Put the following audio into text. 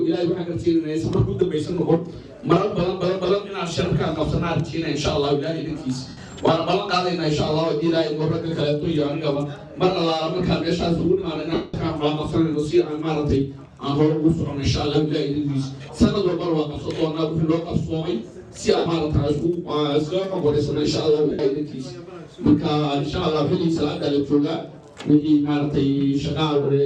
ilaahay waxaan garsiinanaa markuu dambaysan noqon marar badan badan badan aan shirarkaan qabsana arkiina insha allahu ilaahay dhankiisa waana balan qaadaynaa insha allahu ilaahay gobraka kaleeto iyo anigaba mar allaala markaan meeshaas ugu imaana inaan shirkaan balan qabsanayno si aan maaragtay aan hore ugu socono insha allahu ilaahay dhankiisa sanad walbana waa qabsan doonaa wixii loo qabsoomay si aan maaragtaa iskaga xogolaysano insha allahu ilaahay dhankiisa marka insha allah xilii salaada la joogaa wixii maaragtay shaqaa